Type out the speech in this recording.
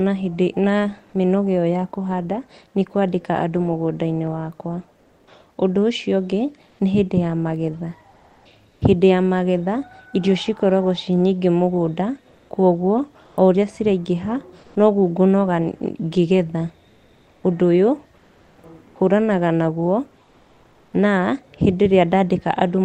na mĩnoga ĩyo ya kũhanda nĩkwandĩka andũ mũgũnda-inĩ wakwa. Ũndũ ũcio ũngĩ nĩ hĩndĩ ya magetha, hĩndĩ ya magetha irio cikoragwo ci nyingĩ mũgũnda, koguo o ũrĩa ciraingĩha noguo ngũnoga ngĩgetha. Ũndũ ũyũ hũranaga naguo na hĩndĩ ĩrĩa ndandĩka andũ